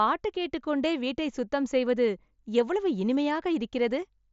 பாட்டு கேட்டுக் கொண்டே வீட்டை சுத்தம் செய்வது, எவ்வளவு இனிமையாக இருக்கிறது